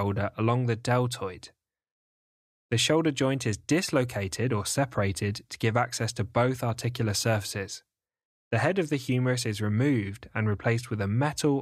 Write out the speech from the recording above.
shoulder along the deltoid. The shoulder joint is dislocated or separated to give access to both articular surfaces. The head of the humerus is removed and replaced with a metal